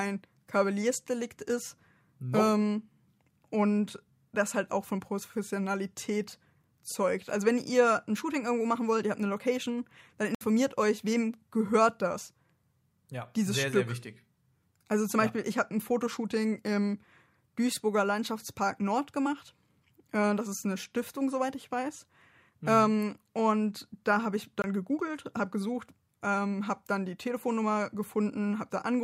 kein Kavaliersdelikt ist, Nope. Ähm, und das halt auch von Professionalität zeugt. Also wenn ihr ein Shooting irgendwo machen wollt, ihr habt eine Location, dann informiert euch, wem gehört das. Ja, dieses sehr, Stück. sehr wichtig. Also zum Beispiel, ja. ich habe ein Fotoshooting im Duisburger Landschaftspark Nord gemacht. Äh, das ist eine Stiftung, soweit ich weiß. Mhm. Ähm, und da habe ich dann gegoogelt, habe gesucht, ähm, habe dann die Telefonnummer gefunden, habe da